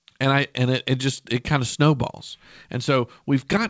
and i and it, it just it kind of snowballs and so we've got